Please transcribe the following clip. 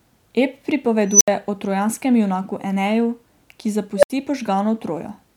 Ep pripoveduje o trojanskem junaku Eneju, ki zapusti požgano Trojo.